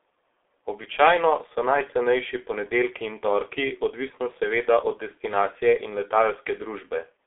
Običajno so najcenejši ponedeljki in torki, odvisno seveda od destinacije in letalske družbe.